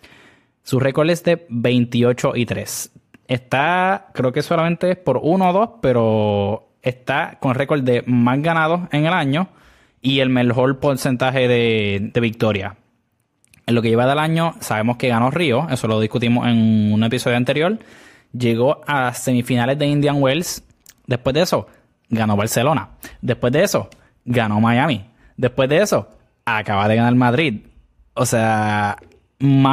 su récord es de 28 y 3. Está, creo que solamente es por uno o dos, pero está con récord de más ganados en el año y el mejor porcentaje de, victoria. En lo que lleva del año, sabemos que ganó Río, eso lo discutimos en un episodio anterior. Llegó a semifinales de Indian Wells. Después de eso, ganó Barcelona. Después de eso, ganó Miami. Después de eso, acaba de ganar Madrid. O sea, mind